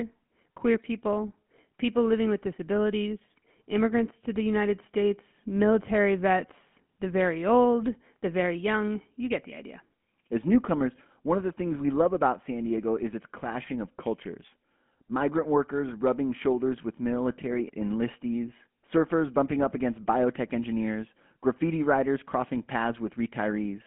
queer people, people living with disabilities, immigrants to the United States, military vets, the very old, the very young. You get the idea. As newcomers, one of the things we love about San Diego is its clashing of cultures. Migrant workers rubbing shoulders with military enlistees, surfers bumping up against biotech engineers, graffiti writers crossing paths with retirees.